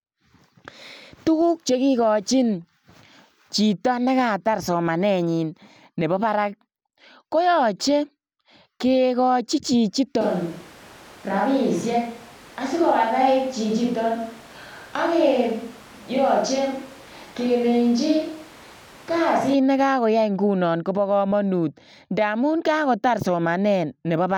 Tuguuk che kigachiin chitoo negaatar somanet nyiin nebo barak koyachei kigachiin chichitoon rapisheek asikobaibaiit chichitoon age yachei kelechi kazit nekakoyaiai Kobo kamanut ndamuun kakotaar somanet nebo